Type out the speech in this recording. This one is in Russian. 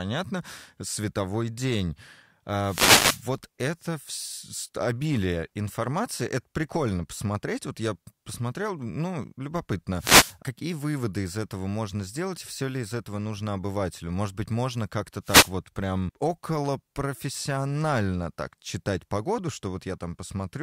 понятно, световой день. Э, вот это обилие информации, это прикольно посмотреть. Вот я посмотрел, ну, любопытно, какие выводы из этого можно сделать, все ли из этого нужно обывателю? Может быть, можно как-то так вот прям около профессионально так читать погоду, что вот я там